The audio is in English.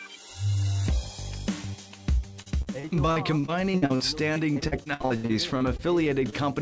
By combining outstanding technologies from affiliated companies